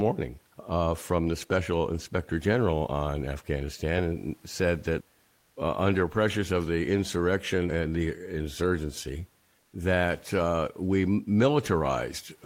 morning uh, from the Special Inspector General on Afghanistan and said that uh, under pressures of the insurrection and the insurgency, that uh, we militarized